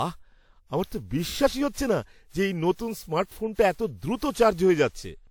বাহ, আমার তো বিশ্বাসই হচ্ছে না যে এই নতুন স্মার্টফোনটা এত দ্রুত চার্জ হয়ে যাচ্ছে!